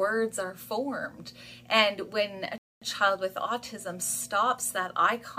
words are formed. And when a child with autism stops that eye